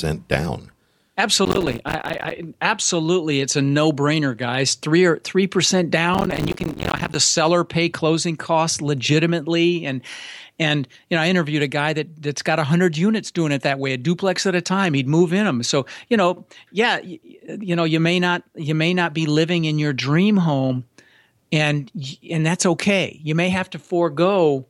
percent down. Absolutely, I, I, I, absolutely, it's a no-brainer, guys. Three or three percent down, and you can you know have the seller pay closing costs legitimately, and and you know I interviewed a guy that that's got hundred units doing it that way, a duplex at a time. He'd move in them, so you know, yeah, you, you know, you may not you may not be living in your dream home, and and that's okay. You may have to forego